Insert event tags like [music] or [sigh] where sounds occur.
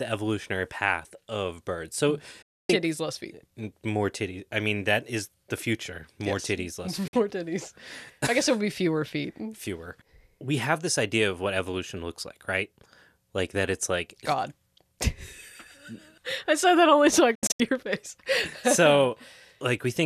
the evolutionary path of birds. So, think, titties, less feet. Mm, more titties. I mean, that is the future. More yes. titties, less [laughs] feet. More titties. I guess it would be fewer feet. Fewer. We have this idea of what evolution looks like, right? Like that it's like God. I said that only so I could see your face. so like we think